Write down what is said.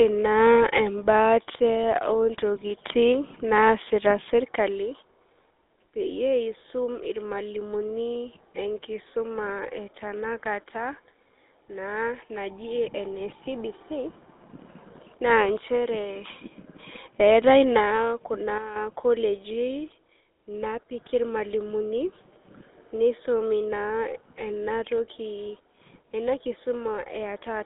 naa embaate ontokiting naasita sirkali naa peyie isum irmalimuni enkisuma e tanakata naa naji ene CBC naa nchere eetae naa kuna koleji napiki irmalimuni nisumi naa enatoki ena kisuma etaata